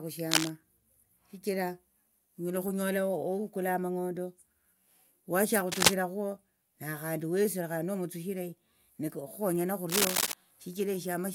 khushama shichira onyala okhunyola oukula amang'ondo owashio akhutsushirakho nakhandi wesi khandi nomutsushire nikooo khukhonyana khurio shichira eshiama